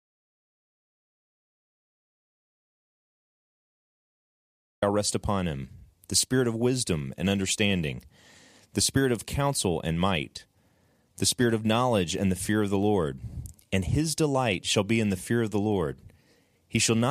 shall rest upon him the Spirit of wisdom and understanding, the Spirit of counsel and might, the Spirit of knowledge and the fear of the Lord. And his delight shall be in the fear of the Lord. He shall not